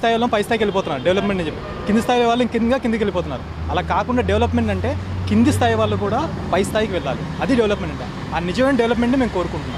స్థాయిలో పై స్థాయికి వెళ్ళిపోతున్నారు డెవలప్మెంట్ అని చెప్పి కింది స్థాయి వాళ్ళు కిందగా కిందికి వెళ్ళిపోతున్నారు అలా కాకుండా డెవలప్మెంట్ అంటే కింది స్థాయి వాళ్ళు కూడా పై స్థాయికి వెళ్ళాలి అది డెవలప్మెంట్ అంటే ఆ నిజమైన డెవలప్మెంట్ మేము కోరుకుంటున్నాం